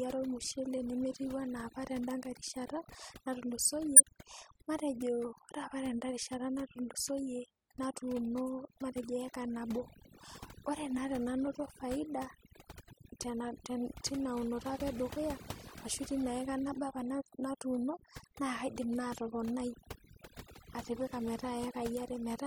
are ormushele nemetiu ena opa tenda kae rishata natulusooyie, matejo ore opa tenda rishata natulusooyie natuuni matejo eeka nabo. Ore naa tenanoto faida tina unoto opa e dukuya ashu tina eka opa nabo naa kaadim naai atoponai atipika metaa iyekai are metaa